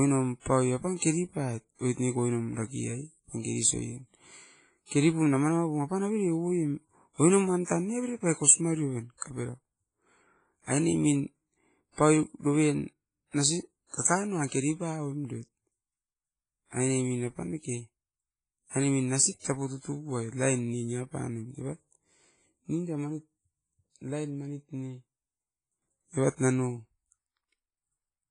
oinom paui apan keri pait gold oit neko oinom dake ai apan keris oien neko, keri pum apan avere ou- oim neko pake aine min pau doven, kakan nuan keri pueroit aine min apaneke nasit taput utu puai line ne nia panoi mit, inda line manit no evat-no.